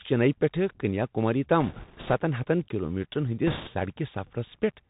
چنئیی پٮ۪ٹھہٕ کنیا کُماری تام سَتن ہَتن کلومیٹرن ہندِس سڑکہِ سفرس پیٹھ